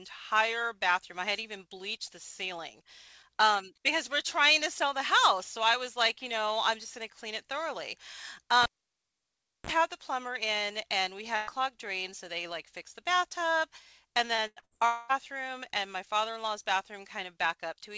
entire bathroom. I had even bleached the ceiling um, because we're trying to sell the house. So I was like, you know, I'm just going to clean it thoroughly. Um, have the plumber in and we had a clogged drain. So they like fixed the bathtub and then our bathroom and my father-in-law's bathroom kind of back up to